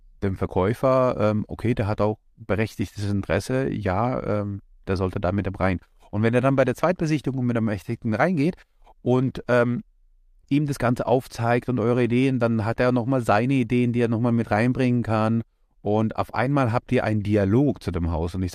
dem Verkäufer, ähm, okay, der hat auch berechtigtes Interesse, ja, ähm, der sollte da mit rein. Und wenn er dann bei der Zweitbesichtigung mit dem Berechtigten reingeht und ähm, ihm das Ganze aufzeigt und eure Ideen, dann hat er nochmal seine Ideen, die er nochmal mit reinbringen kann. Und auf einmal habt ihr einen Dialog zu dem Haus. Und ich